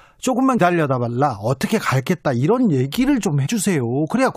조금만 기다려다발라 어떻게 갈겠다 이런 얘기를 좀 해주세요. 그래야